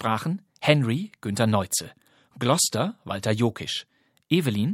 sprachen Henry Günther Neuze, Gloster Walter Jokisch, Evelyn